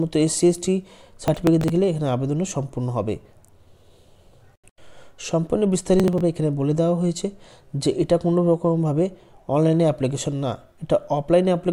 SC ST certificate দেখলে এখানে আবেদনও সম্পূর্ণ হবে সম্পূর্ণ বিস্তারিতভাবে এখানে বলে দেওয়া হয়েছে যে এটা কোনো রকমভাবে অনলাইনে অ্যাপ্লিকেশন না এটা অফলাইনে